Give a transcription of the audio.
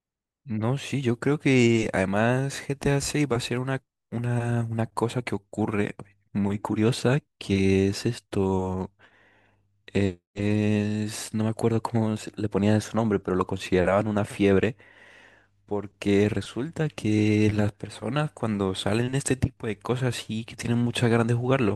No, sí, yo creo que además GTA 6 va a ser una, una, una cosa que ocurre muy curiosa, que es esto. eh, es, no me acuerdo cómo se- le ponían su nombre, pero lo consideraban una fiebre porque resulta que las personas cuando salen este tipo de cosas y que tienen muchas ganas de jugarlo,